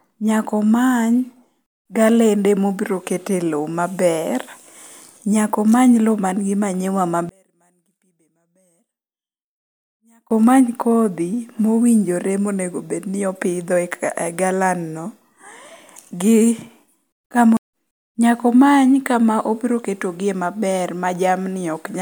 nyaka omany galende mobro kete lowo maber. Nyako many lowo manigi manyiwa maber, manigi pi be maber. Nyaka omany kodhi mowinjore monego bedni opidho e galanno, .Nyaka omany kama obro keto gi e maber ma jamni ok